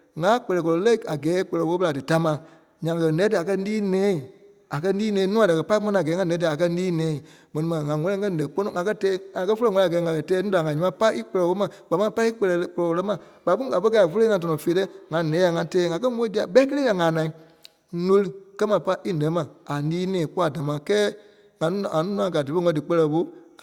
ŋa Kpɛlɛɛ kɔlɔ lɛ̀ a kɛ́ɛ Kpɛlɛɛi mò bela dí tàmaa. Nyaŋ kɛ̀ nɛ̂ da kɛ̀ lii-nɛ̃ɛ- a kɛ̀ lii-nɛ̃ɛ núa da kɛ́ pai ɓɔ̀ a kɛɛ ŋai nɛ̂ dia a kɛ̀ lii-nɛ̃ɛ. Mɛni ma ŋa wɛli a nɛ̂ kpɔnɔ ŋa kɛ̀ tɛ́ɛ ŋa kɛ fɛli wɛli a kɛɛ ŋa li tɛ́ɛ nuu da a kàa nyɛɛ ma pa í kpɛlɛɛ woo mò ma. Kpaa maŋ pa í Kpɛlɛɛ nɛ̂- Kpɛlɛɛ woo lɛ̂ ma. ɓa kɛ̀ kpîŋ a pɔri kɛi a fólo-ŋai tɔnɔ feerɛ ŋai lɛ̂ ya ŋa tɛ́ɛ ŋa kɛ̀ mò dia kpɛɛ kelee nya kàa naa dɔ́li kɛ́ ma pa í nɛ̂ ma a lii-nɛ̃ɛ kpɔ́ a dámaa. Kɛɛ ŋa nuu da- nua da kaa dífe wɛli dí Kpɛlɛɛ woo bó